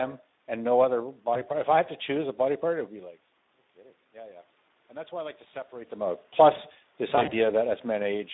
them and no other body part. If I had to choose a body part, it would be legs. No kidding. Yeah, yeah. And that's why I like to separate them out. Plus, this idea that as men age.